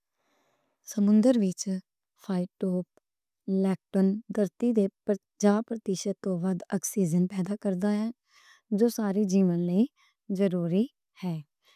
پرتیشت توں ودھ اکسیجن پیدا کردا ہے، جو ساری جیون لئی ضروری ہے۔